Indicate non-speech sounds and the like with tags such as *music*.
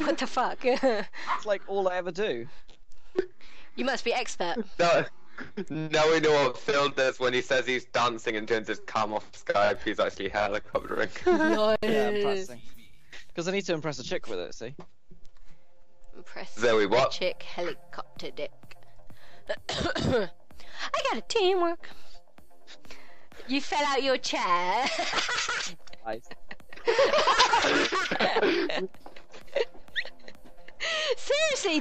what the fuck? *laughs* it's like all I ever do. You must be expert. No. Now we know what Phil does when he says he's dancing and turns his cam off Skype. He's actually helicoptering. nice. *laughs* Yeah, I'm Because I need to impress a chick with it, see? Impress there we what? chick helicopter dick. *coughs* I got a teamwork. You fell out your chair. nice. *laughs* Seriously,